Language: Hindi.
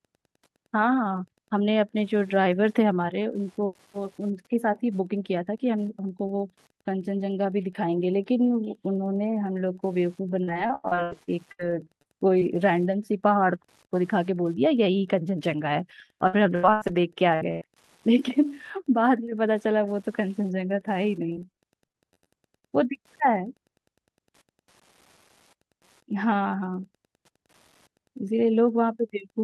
हाँ हाँ। हमने अपने जो ड्राइवर थे हमारे उनको उनके साथ ही बुकिंग किया था कि हम हमको वो कंचनजंगा भी दिखाएंगे लेकिन उन्होंने हम लोग को बेवकूफ बनाया और एक कोई रैंडम सी पहाड़ को दिखा के बोल दिया यही कंचनजंगा है और फिर हम लोग वहां से देख के आ गए लेकिन बाद में पता चला वो तो कंचनजंगा था ही नहीं वो दिखता है हाँ हाँ इसीलिए लोग वहां पे बेवकूफ